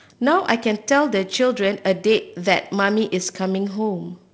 now I can tell the children a date that mummy is coming home